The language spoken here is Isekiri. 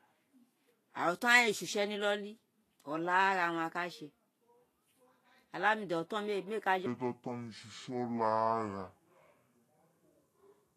o̱to̱n gban éè sé use̱ ni ino̱li o̱lagha owun aka se̱ oláà mi de̱ o̱to̱n mi, méè ka jedi o̱to̱n sé use̱ o̱lagha,